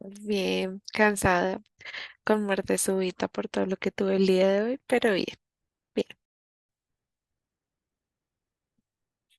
Bien, cansada, con muerte súbita por todo lo que tuve el día de hoy, pero bien, bien.